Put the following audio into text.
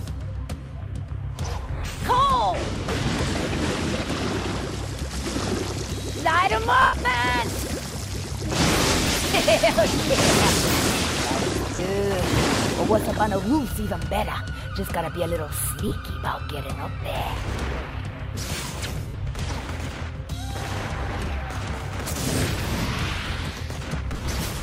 Light him up, man! But what's up on the roof's even better. Just gotta be a little sneaky about getting up there.